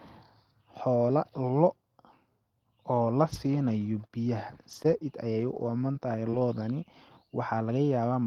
xoola lo' oo la siinayo biyaha ,zaaid ayeey u ooman tahay loodani ,waxaa laga yabaa